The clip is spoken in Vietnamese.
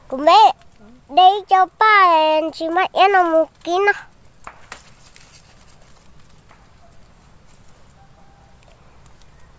cũng mẹ đây cho ba em chỉ mất em nó một kí nó